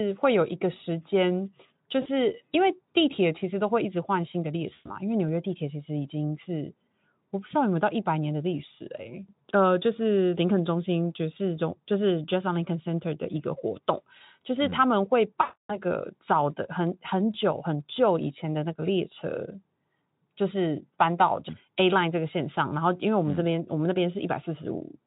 会有一个时间。就是因为地铁其实都会一直换新的列车嘛，因为纽约地铁其实已经是我不知道有没有到一百年的历史欸。呃，就是林肯中心爵士中就是 j a on Lincoln Center 的一个活动，就是他们会把个早的很很久很旧以前的那个列车，就是搬到 A line 这个线上，然后因为我们这边我们那边是一百四十五